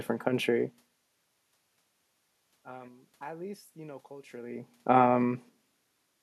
different country. Um, at least, you know, culturally. Um,